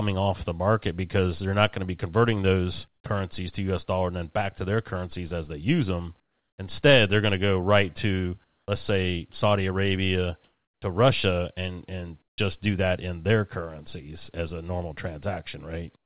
off the market because they're not going to be converting those currencies to U.S. dollar and then back to their currencies as they use them. Instead, they're going to go right to, let's say, Saudi Arabia to Russia and and just do that in their currencies as a normal transaction, right?